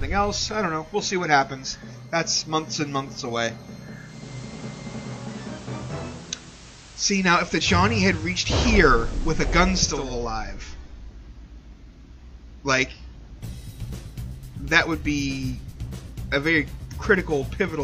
else. I don't know. We'll see what happens. That's months and months away. See, now, if the Jani had reached here with a gun still alive, like, that would be a very critical, pivotal